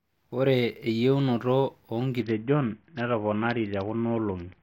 Ore eyieunoto oo nkitejon netoponari tekuna olong'i.